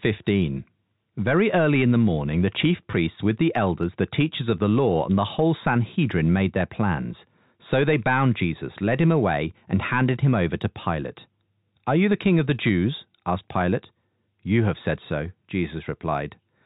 15. Very early in the morning, the chief priests with the elders, the teachers of the law, and the whole Sanhedrin made their plans. So they bound Jesus, led him away, and handed him over to Pilate. Are you the king of the Jews? asked Pilate. You have said so, Jesus replied.